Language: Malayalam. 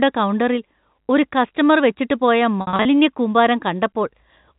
കൗണ്ടറിൽ ഒരു കസ്റ്റമർ വെച്ചിട്ട് പോയ മാലിന്യക്കൂമ്പാരം കണ്ടപ്പോൾ